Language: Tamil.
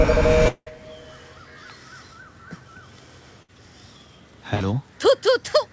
ஹலோ தூ தூ தூ